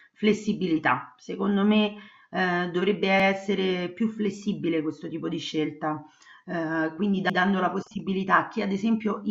flessibilità. Secondo me, eh, dovrebbe essere più flessibile questo tipo di scelta, eh, quindi dando la possibilità a chi, ad esempio,